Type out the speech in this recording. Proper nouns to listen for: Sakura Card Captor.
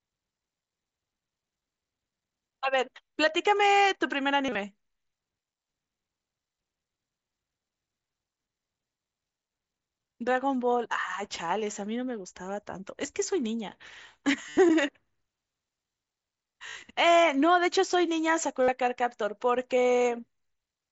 A ver, platícame tu primer anime. Dragon Ball. Ah, chales, a mí no me gustaba tanto. Es que soy niña. Eh, no, de hecho soy niña Sakura Card Captor porque